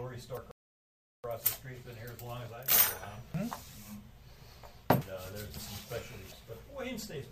jewelry store across the street been here as long as I've been around. Mm-hmm. And uh, there's some specialty shops, but Wayne stays